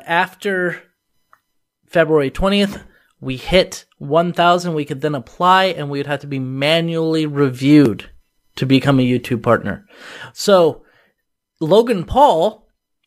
after February 20th, we hit 1,000. We could then apply and we would have to be manually reviewed to become a YouTube partner. So Logan Paul